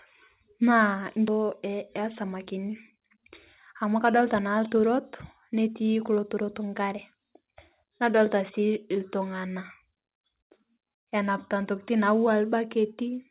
naa esamakini amu kadolita naa lturot netii kulo turot nkaree nadolita sii ltung'ana enapitaa ntokitin natuwaa lbaketi